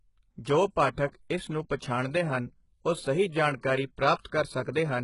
ਜੋ ਪਾਠਕ ਇਸ ਨੂੰ ਪਛਾਣਦੇ ਹਨ ਉਹ ਸਹੀ ਜਾਣਕਾਰੀ ਪ੍ਰਾਪਤ ਕਰ ਸਕਦੇ ਹਨ